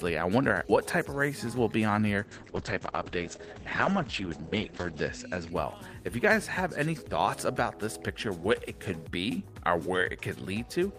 I wonder what type of races will be on here, what type of updates, and how much you would make for this as well. If you guys have any thoughts about this picture, what it could be, where it could lead to,